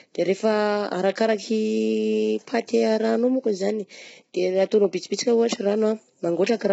de rehefa arakaraky paty a-rahanao mankony zagny, de raha ataonao bitsitsika ohatry ragno ah, mangotraka